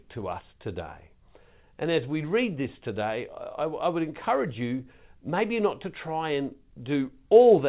to us today. And as we read this today, I, I would encourage you maybe not to try and do all